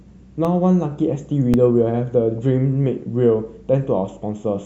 now one lucky S T reader will have that dream made real thanks to our sponsors